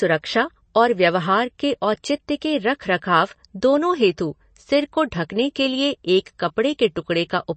सुरक्षा और व्यवहार के औचित्य के रखरखाव दोनों हेतु सिर को ढकने के लिए एक कपड़े के टुकड़े का